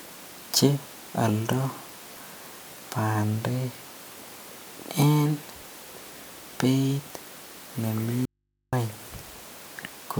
Che yaldo bandek en Beit nemii ngweny